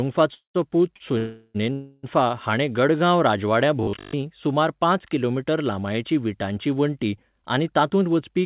सुखरुंगफाचो पूत सुनेनफा हाणें गढगांव राजवाड्याभोंवतणी सुमार पांच किलोमीटर लांबायेची विटांची वण्टी आनी तातूंत वचपी